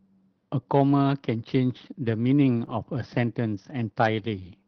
a comma can change the meaning of a sentence entirely